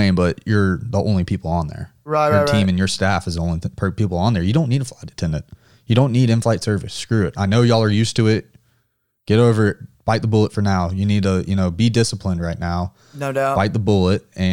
but you're the only people on there. Right, your right, team right. and your staff is the only th- people on there. You don't need a flight attendant. You don't need in-flight service. Screw it. I know y'all are used to it. Get over it bite the bullet for now. You need to, you know, be disciplined right now. No doubt. Bite the bullet.